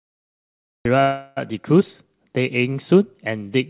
include Gerald De Cruz Tay Eng Soon and Dick